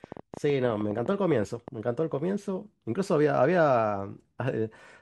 Sí, no, me encantó el comienzo, me encantó el comienzo. Incluso había, había, eh,